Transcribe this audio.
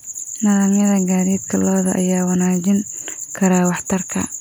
Nidaamyada gaadiidka lo'da ayaa wanaajin kara waxtarka.